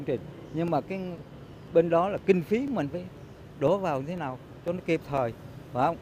trình nhưng mà cái bên đó là kinh phí mình phải đổ vào thế nào cho nó kịp thời phải không